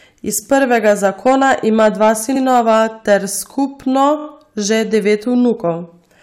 Iz prvega zakona ima dva sinova ter skupno že devet vnukov.